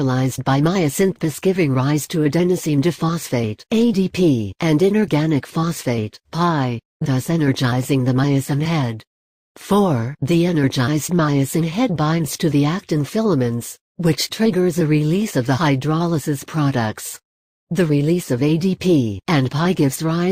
hydrolyzed by thus giving rise to adenosine diphosphate ADP and inorganic phosphate PI, thus energizing the myosin head. 4. The energized myosin head binds to the actin filaments, which triggers a release of the hydrolysis products. The release of ADP and pi gives rise